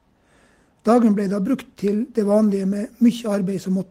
Dagen ble da brukt til det vanlige med mye arbeid som